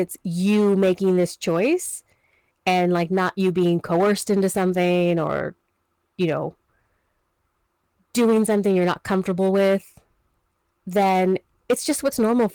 it's you making this choice, and like not you being coerced into something or, you know, doing something you're not comfortable with, then it's just what's normal